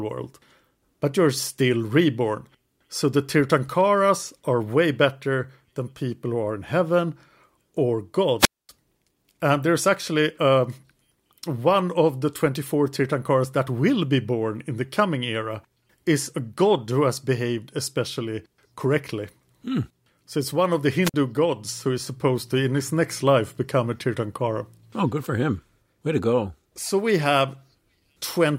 world. But you're still reborn. So the Tirthankaras are way better than people who are in heaven, or gods. And there's actually uh, one of the 24 Tirthankaras that will be born in the coming era is a god who has behaved especially correctly. Mm. So it's one of the Hindu gods who is supposed to, in his next life, become a Tirthankara. Oh, good for him. Way to go. So we have